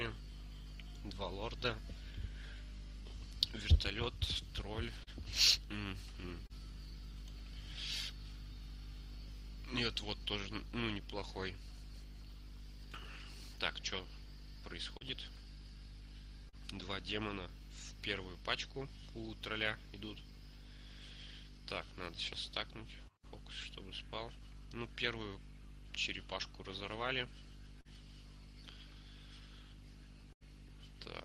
Два лорда вертолет, тролль. Нет, вот тоже, ну, неплохой. Так, что происходит? Два демона в первую пачку у тролля идут. Так, надо сейчас стакнуть. Фокус, чтобы спал. Ну, первую черепашку разорвали.